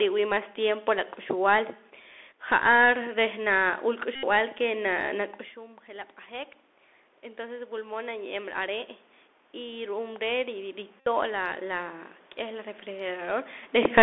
riwii' mas tiempo la k'uxb'al ja'ar reh naa wul k'uxb'al ke naa nak'uxub' je'laa p'ajay entonces wul mood naye'eem are' y ru'uum re' rii ritoo' laa la k'eh la refrigerador reh